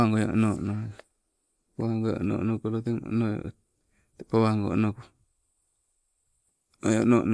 pawangoi ono ono, pawango ono onokolo teng onoio te, pawango onoko aii, ono